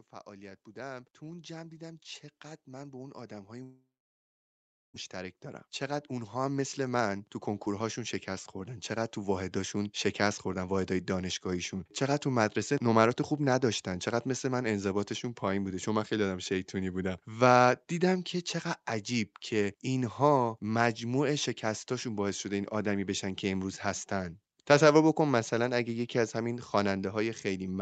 فعالیت بودم تو اون جمع دیدم چقدر من به اون های مشترک دارم چقدر اونها هم مثل من تو کنکورهاشون شکست خوردن چقدر تو واحداشون شکست خوردن واحدهای دانشگاهیشون چقدر تو مدرسه نمرات خوب نداشتن چقدر مثل من انضباطشون پایین بوده چون من خیلی دادم شیطونی بودم و دیدم که چقدر عجیب که اینها مجموع شکستاشون باعث شده این آدمی بشن که امروز هستن تصور بکن مثلا اگه یکی از همین خواننده های خیلی